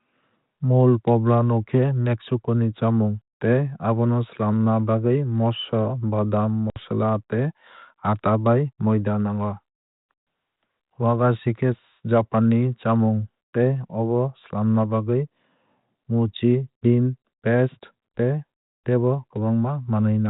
Mole poblano khe mexico ni chamung tei abono swlamna bagwui moso badam mosola tei aataa bai moida nango. Wagashi khe japan ni chamung tei obo swlamna bagwui mochi bean paste tei tebo kwbangma manwui